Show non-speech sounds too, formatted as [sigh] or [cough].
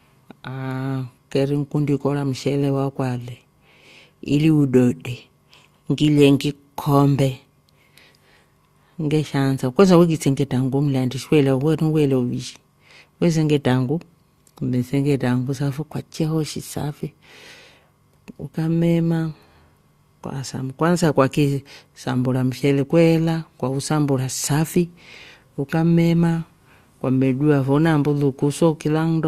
[hesitation] keri ngikundi ikora mshele wakwa le ili udode ngilye ngikukombe ngeshaansa- kwanza we ki sengetra ngu mlya ndi shi we wela kwani wela uvishi we sengtra ngu ukammesengetra ngu safo ukachiya ho shi safi ukammemaa kwaasa- kwansa kwakii sambura mshele kweela kwausambura safi ukamme maa kwammedua fo na mbuluku so kilanndo